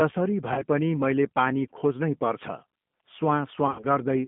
जसरी भए पनि मैले पानी खोज्नै पर्छ, स्वाँस्वाँ गर्दै